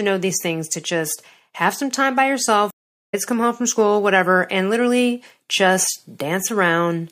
know these things to just have some time by yourself kids come home from school, whatever, and literally just dance around